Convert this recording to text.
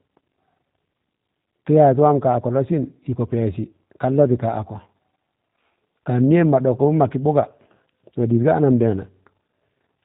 kị yaz wam ka ọkọ lọsịn ịkọ pesị kan lọbị ka akọ kan mịyẹm ma ɗọgoṇ ma kị ɓụga ma dịz ga anambẹẹna